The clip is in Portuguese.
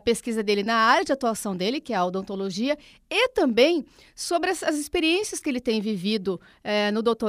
pesquisa dele na área de atuação dele, que é a odontologia, e também sobre as, as experiências que ele tem vivido é, no